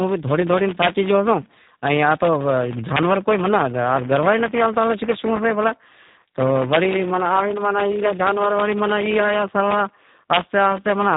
موڑے دہوڑے دہوڑے تھاچے گیوسوں ائیں زانور تاں مناں زڑواْ نتھی آوتا شوں سے بھلا سہ وڑی آوے بھلا زانور تو ایئں آیا سروا آہستے آہستے